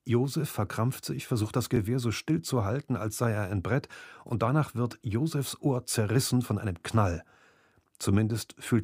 Josef verkrampft sich, versucht das Gewehr so still zu halten, als sei er ein Brett, und danach wird Josefs Ohr zerrissen von einem Knall. Zumindest fühlt